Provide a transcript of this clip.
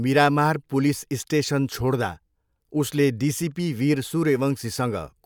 Miramar police station छोड्दा, उसले DCP Veer सूर्यवंशीसँग